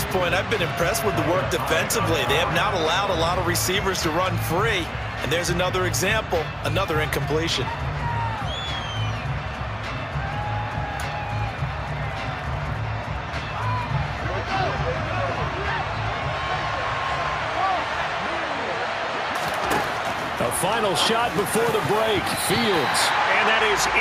point, I've been impressed with the work defensively. They have not allowed a lot of receivers to run free. And there's another example, another incompletion. final shot before the break. Fields. And that is